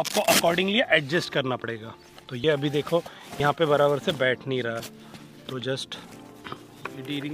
आपको accordingly adjust करना पड़ेगा तो ये अभी देखो यहाँ पे बराबर से बैठ नहीं रहा तो जस्ट डीरिंग